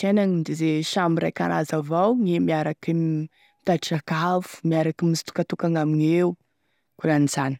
fiainagny da samy ray karaza vao e miaraky m mitady sakafo, miaraky misitokatokagny amign'eo, koran'izany.